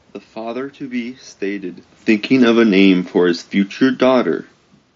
the father-to-be stated, thinking of a name for his future daughter.